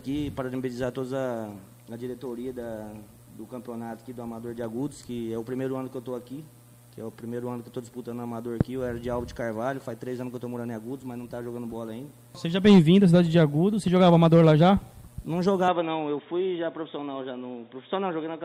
aqui, parabenizar a todos a, a diretoria da, do campeonato aqui do Amador de Agudos, que é o primeiro ano que eu estou aqui, que é o primeiro ano que eu estou disputando o Amador aqui. Eu era de Alvo de Carvalho, faz três anos que eu estou morando em Agudos, mas não está jogando bola ainda. Seja bem-vindo à cidade de Agudos. Você jogava Amador lá já? Não jogava, não. Eu fui já profissional, já no... Profissional, joguei na